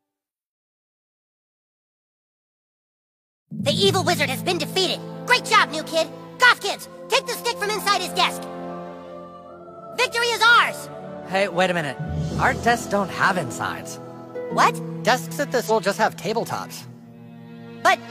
The evil wizard has been defeated. Great job, new kid. Goth kids, take the stick from inside his desk. Victory is ours! Hey, wait a minute. Our desks don't have insides. What? Desks at this school just have tabletops. But